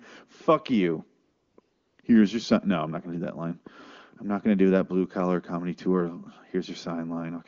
fuck you. Here's your sign. No, I'm not gonna do that line. I'm not gonna do that blue collar comedy tour. Here's your sign line.